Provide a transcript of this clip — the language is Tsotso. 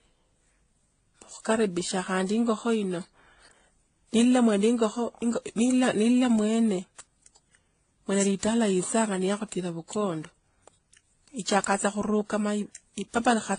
ikhukaribishia khandi ingokho ino, ndile mwendi ing'okho ingo nile nile mweene, mwenye litala yecha ichakha neakhotire phukond, ichakha saa kuruka maip ipapare